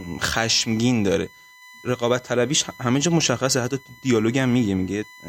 خشمگین داره رقابت طلبیش همه جا مشخصه حتی تو دیالوگ هم میگه میگه